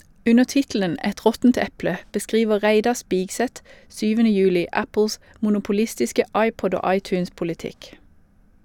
Under tittelen "Et råttent eple" beskriver Reidar Spigseth 7. juli Apples monopolistiske iPod- og iTunes-politikk.